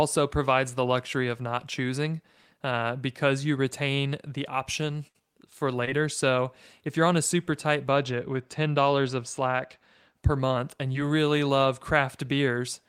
also provides the luxury of not choosing uh, because you retain the option for later. So if you're on a super tight budget with $10 of slack per month and you really love craft beers